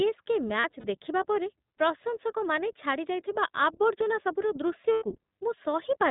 CSK. Match ଦେଖିବା ପରେ ପ୍ରଶଂସକମାନେ ଛାଡ଼ି ଯାଇଥିବା ଆବର୍ଜନା ସବୁର ଦୃଶ୍ୟକୁ ମୁଁ ସହି